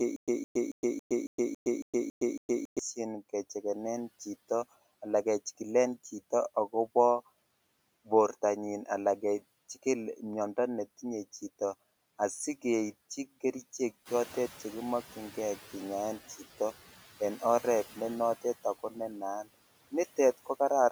che chekiboisien kechekenen chito anan kechikilen chito agobo bortanyin anan kechikil miondo netinye chito asikeipchi kerichek chotet chekimakyinge kinyaen chito en oret ne notet ago ne naat. Nitet ko kararan